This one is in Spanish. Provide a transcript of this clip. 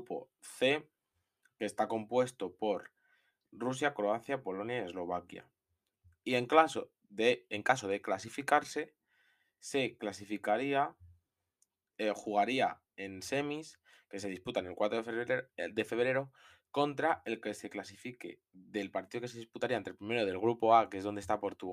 grupo C, que está compuesto por Rusia, Croacia, Polonia y Eslovaquia. Y en caso de, en caso de clasificarse, se clasificaría, eh, jugaría en semis, que se disputan el 4 de febrero, de febrero contra el que se clasifique del partido que se disputaría entre el primero del grupo A, que es donde está Portugal